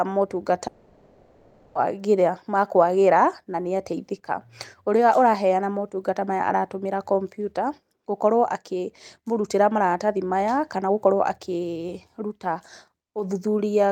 motungata ma kũagĩra na nĩ ateithĩka. Ũrĩa araheana motungata maya aratũmĩra kompyuta, gũkorwo akĩmũrutĩra maratathi maya kana gũkorwo akĩruta ũthuthuria